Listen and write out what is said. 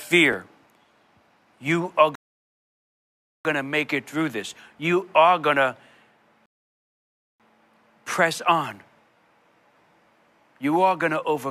fear. You are going to make it through this. You are going to press on. You are going to